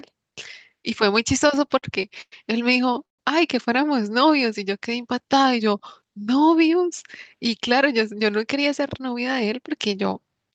y fue muy chistoso porque él me dijo, ay, que fuéramos novios y yo quedé impactada y yo, novios. Y claro, yo, yo no quería ser novia de él porque yo